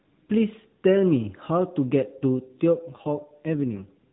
Please Tell Me How to get to Teow Hock Avenue